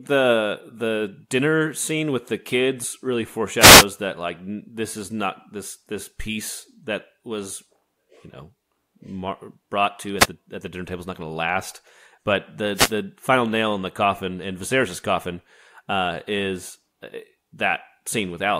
the the dinner scene with the kids really foreshadows that like n- this is not this this piece that was you know mar- brought to at the at the dinner table is not going to last. But the the final nail in the coffin in Viserys' coffin uh, is uh, that scene with